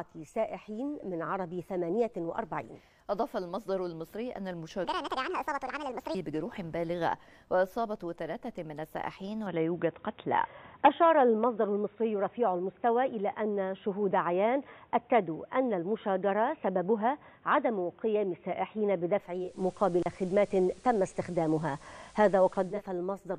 سائحين من عربي 48 أضاف المصدر المصري أن المشاجرة نتج عنها إصابة العمل المصري بجروح بالغة وإصابة ثلاثة من السائحين ولا يوجد قتلى أشار المصدر المصري رفيع المستوى إلى أن شهود عيان أكدوا أن المشاجرة سببها عدم قيام السائحين بدفع مقابل خدمات تم استخدامها هذا وقد نفى المصدر